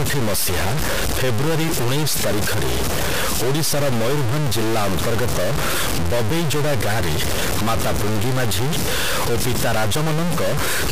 ମସିହା ଫେବୃଆରୀ ଉଣେଇଶ ତାରିଖରେ, ଓଡ଼ିଶାର ମୟୂରଭଞ୍ଜ ଜିଲ୍ଲା ଅନ୍ତର୍ଗତ ବବେଇଯୋଡ଼ା ଗାଁରେ, ମାତା ପୁଙ୍ଗି ମାଝୀ ଓ ପିତା ରାଜମଲଙ୍କ